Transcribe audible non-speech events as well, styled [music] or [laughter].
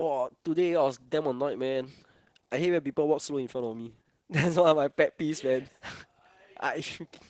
!wah! today I was damn annoyed man I hate when people walk slow in front of me that's one of my pet peeves [laughs] man I sh~